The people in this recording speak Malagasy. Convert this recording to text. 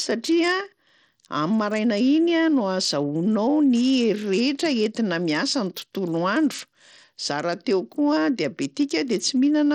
satria am'maraina iny a no ahazahoanao ny hery rehetra entina miasa ny tontolo andro. Za rahateo koa diabetika de tsy mihinana